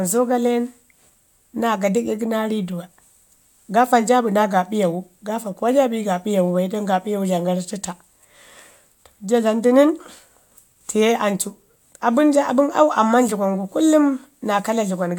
zogalemi naa gadək'ik naa riduwa. Gaafan jo bi naa gabəyawu, gaafan jabi gaaɓəyawu bai gaaɗa gaaɓəywu dlamun gara təto. Ja dlamu du nən tiye ancu, abən ja abən au amman dlugwan gu kullum naa kala dlugwan,